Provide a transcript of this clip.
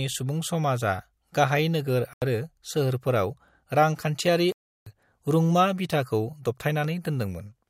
सुबुं समाजा गाहाय नोगोर आरो सोहोरफोराव रां-खान्थियारि रुंमा बिथाखौ दबथायनानै दोनदोंमोन।